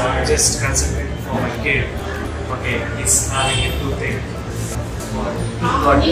I just concentrate for my kid. Okay, he's having a toothache. Ah, got